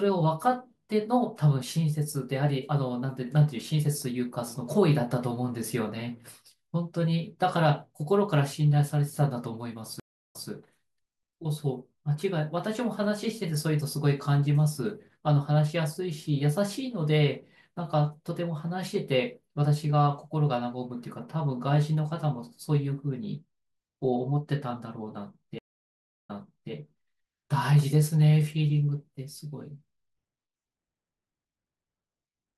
れを分かっての、多分、親切であり、あの、なんて、なんていう、親切というか、その行為だったと思うんですよね。本当に、だから、心から信頼されてたんだと思います。そうそう、間違い、私も話してて、そういうのすごい感じます。あの、話しやすいし、優しいので、なんか、とても話してて、私が心が和むっていうか、多分、外人の方もそういうふうに、こう思ってたんだろうなって。大事ですね、フィーリングってすごい。